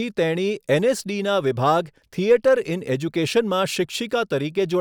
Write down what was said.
તેણી એનએસડીના વિભાગ, થિયેટર ઇન એજ્યુકેશનમાં શિક્ષિકા તરીકે